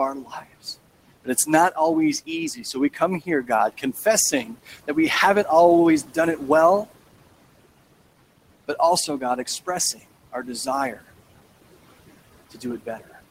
our lives. But it's not always easy. So we come here, God, confessing that we haven't always done it well, but also, God, expressing our desire to do it better.